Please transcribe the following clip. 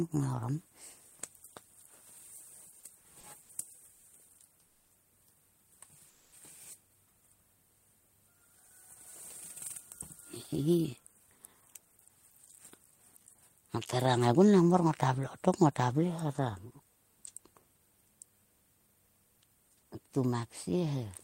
kngai orom. He ngata ngaigun nang mor ngot hera vle kotok ngota vle hera. Ptum a ksie he.